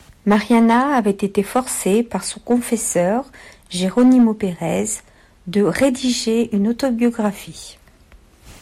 Mariana avait été forcée par son confesseur, Jeronimo Perez, de rédiger une autobiographie.